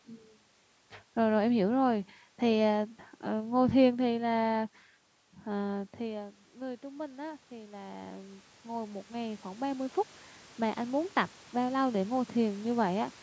rồi rồi em hiểu rồi thì à, ờ, ngồi thiền thì là à, thì à, người trung bình á thì là ngồi một ngày khoảng ba mươi phút mà anh muốn tập bao lâu để ngồi thiền như vậy á